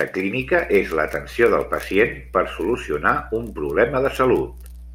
clínica és l'atenció del pacient per solucionar un problema de salut.